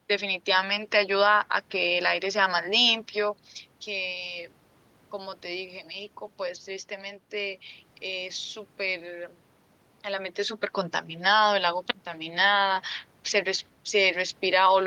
definitivamente ayuda a que el aire sea más limpio, que, como te dije, México, pues tristemente es súper el ambiente es súper contaminado, el agua contaminada, se, res- se respira